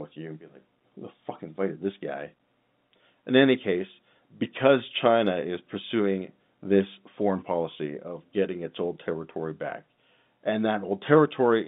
look at you and be like, Who the fuck invited this guy? In any case, because China is pursuing this foreign policy of getting its old territory back, and that old territory